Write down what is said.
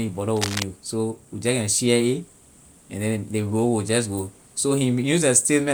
you bother with me ho so we just can share it and then the rogue will just go so he use a statement